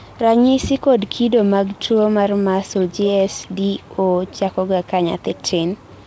ranyisi kod kido mag tuwo mar muscle GSD 0 chakoga ka nyathii tin